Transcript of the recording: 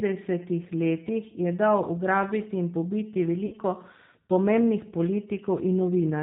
devetdesetih letih je dal ugrabiti in pobiti veliko pomembnih politikov in novinarjev.